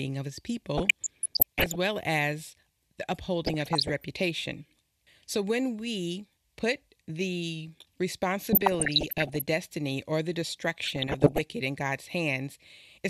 being of his people, as well as the upholding of his reputation. So when we put the responsibility of the destiny or the destruction of the wicked in God's hands, it's